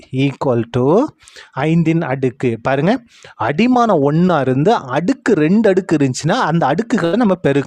equal to ஐந்தின் அடுக்கு பாருங்கள் அடிமானம் ஒன்றா இருந்து அடுக்கு ரெண்டு அடுக்கு இருந்துச்சுன்னா அந்த அடுக்குகளை நம்ம